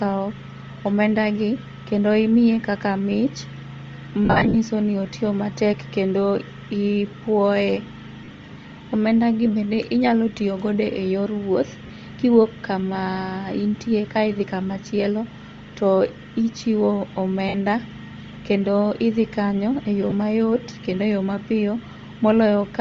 omendagi kendo imiye kaka mich manyisoni otiyo matek kendo ipuoe. Omendagi bende inyalotiyo godo e yor wuoth kiwuok kama intie kaodhi kama chielo toichiwo omenda kendo idhi kanyo e yoo mayot kendo e yoo mapiyo moloyo